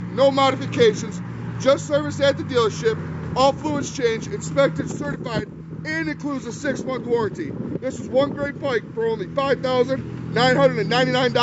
no modifications, just serviced at the dealership, all fluids changed, inspected, certified, and includes a six-month warranty. This is one great bike for only $5,999